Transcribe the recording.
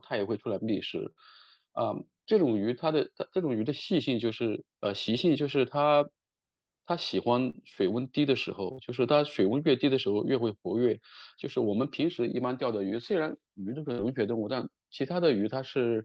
它也会出来觅食。啊、这种鱼它的它这种鱼的习性就是呃习性就是它它喜欢水温低的时候，就是它水温越低的时候越会活跃，就是我们平时一般钓的鱼，虽然鱼都是冷血动物，但其他的鱼它是